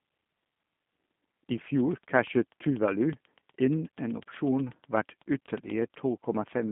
I fjor cashet Tuvalu inn en opsjon verdt ytterligere 12,5